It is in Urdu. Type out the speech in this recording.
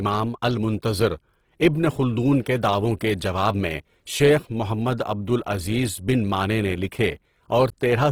الامام المنتظر، ابن خلدون کے دعؤوں کے جواب میں شيخ محمد عبد العزیز بن مانع نے لکھے اور تیرہ